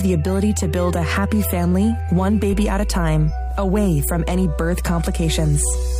the ability to build a happy family, one baby at a time, away from any birth complications.